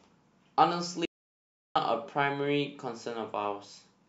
honestly not a primary concern of ours